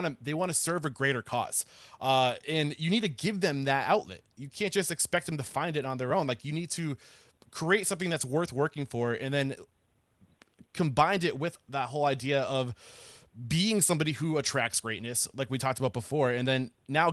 to they want to serve a greater cause. Uh, and you need to give them that outlet. You can't just expect them to find it on their own. Like you need to create something that's worth working for, and then combined it with that whole idea of being somebody who attracts greatness, like we talked about before, and then now